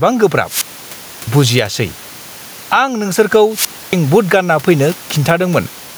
गोब्राब, बुजियासै! आं नोंसोरखौ बुट गानना फैनो खिन्थादोंमोन,